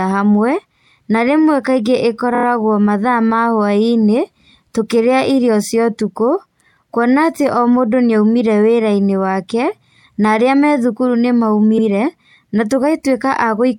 hamwe, na rĩmwe kaingĩ ĩkoragwo mathaa ma hwainĩ, tũkĩrĩa irio cia ũtukũ, kuona atĩ o mũndũ nĩaumire wĩrainĩ wake, na arĩa me thukuru nĩmaumire, na tũgatuĩka a